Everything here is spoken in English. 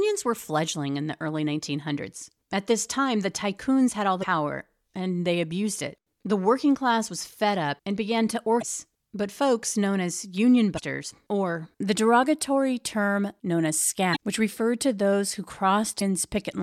were fledgling in the early 1900s. At this time, the tycoons had all power, and they abused it. The working class was fed up and began to organize. But folks known as union busters, or the derogatory term known as scabs, which referred to those who crossed union's picket